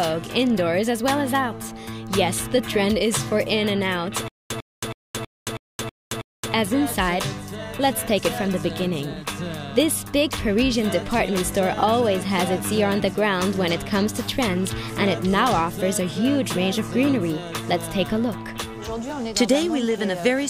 vogue indoors as well as out. Yes, the trend is for in and out, as inside. Let's take it from the beginning. This big Parisian department store always has its ear on the ground when it comes to trends, and it now offers a huge range of greenery. Let's take a look. Today we live in a very euh,